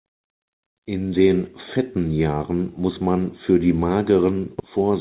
In den fetten Jahren muss man für die mageren